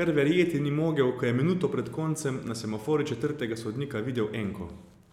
Kar verjeti ni mogel, ko je minuto pred koncem na semaforju četrtega sodnika videl enko.